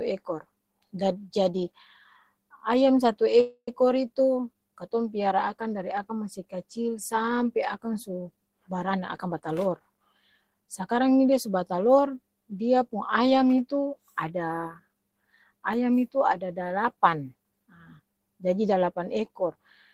ekor, dat jadi ayam satu ekor itu katong piara akang dari akang masi kacil, sampe akang su barana akang batalor sakarang ni dia su batalor, dia pung ayam itu ada ayam itu ada dalapan ha, jadi dalapan ekor,